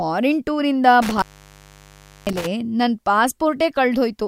Foreign ಟೂರಿಂದ ನನ್ ಪಾಸ್ಪೋರ್ಟೇ ಕಳ್ದ್‌ಹೋಯ್ತು.